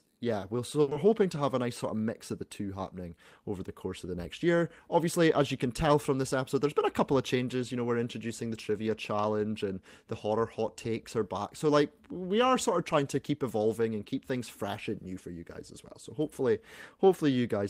yeah, we'll, so we're hoping to have a nice sort of mix of the two happening over the course of the next year. Obviously, as you can tell from this episode, there's been a couple of changes. You know, we're introducing the trivia challenge and the horror hot takes are back. So, like, we are sort of trying to keep evolving and keep things fresh and new for you guys as well. So, hopefully, hopefully, you guys